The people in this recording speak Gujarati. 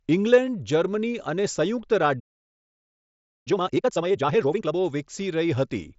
ઇંગ્લેન્ડ, જર્મની અને સંયુક્ત રાજ્યોમાં એક જ સમયે જાહેર રોવિંગ ક્લબો વિકસી રહી હતી.